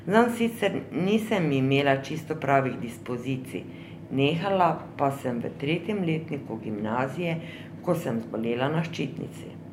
Zanj sicer nisem imela čisto pravih dispozicij, nehala pa sem v tretjem letniku gimnazije, ko sem zbolela na ščitnici.